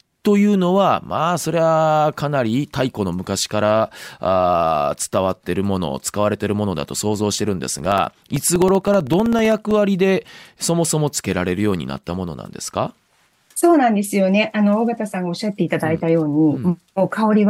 というのはまあそれはかなり太古の昔からあー伝わってるもの使われてるものだと想像してるんですがいつ頃からどんな役割でそもそもつけられるようになったものなんですかそうなんですよね。あの、大形さんがおっしゃっていただいたように、うんうんもう香り